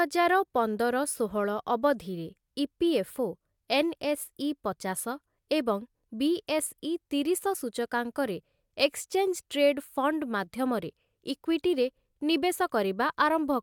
ଦୁଇହଜାର ପନ୍ଦର ଷୋହଳ ଅବଧିରେ ଇ.ପି.ଏଫ୍‌.ଓ. ଏନ୍‌.ଏସ୍‌.ଇ. ପଚାଶ ଏବଂ ବି.ଏସ୍‌.ଇ. ତିରିଶ ସୂଚକାଙ୍କରେ ଏକ୍ସଚେଞ୍ଜ ଟ୍ରେଡ୍‌ ଫଣ୍ଡ ମାଧ୍ୟମରେ ଇକ୍ୱିଟିରେ ନିବେଶ କରିବା ଆରମ୍ଭ